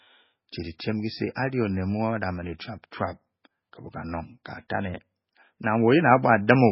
a've oned ma a'da mané chuap, chuap. kanong ka. fanē oned nang wo-yen